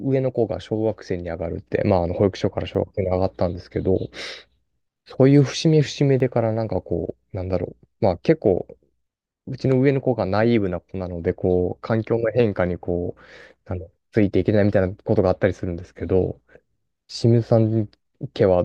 上の子が小学生に上がるって、まあ、あの、保育所から小学生に上がったんですけど、そういう節目節目でからなんかこう、なんだろう、まあ結構、うちの上の子がナイーブな子なので、こう、環境の変化にこう、あの、ついていけないみたいなことがあったりするんですけど、清水さん家は